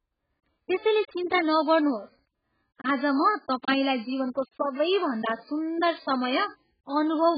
त्यसैले चिन्ता नगर्नुहोस्, आज म तपाईँलाई जीवनको सबैभन्दा सुन्दर समय अनुभव